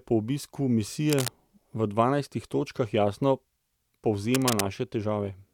po obisku misije v dvanajstih točkah jasno povzema naše težave.